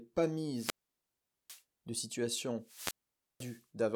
pas mise de situations